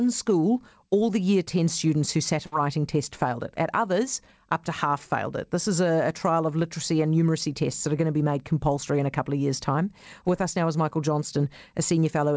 school, all the Year 10 students who sat a writing test failed it. At others, up to half failed it. This is a, a, trial of literacy and numeracy tests that are going to be made compulsory in a couple of years' time. With us now is Michael Johnston, a senior fellow